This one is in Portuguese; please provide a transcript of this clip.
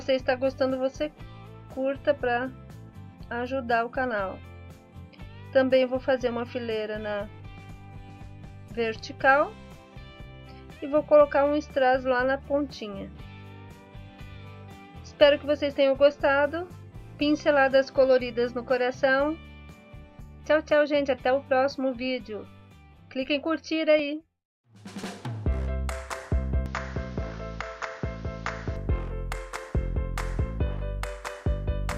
você está gostando, você curta para ajudar o canal. Também vou fazer uma fileira na vertical e vou colocar um strass lá na pontinha. Espero que vocês tenham gostado. Pinceladas coloridas no coração. Tchau, tchau, gente. Até o próximo vídeo. Clique em curtir aí.